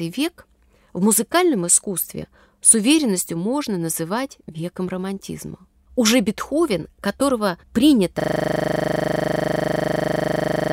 век в музыкальном искусстве с уверенностью можно называть веком романтизма. Уже Бетховен, которого принято классицизма,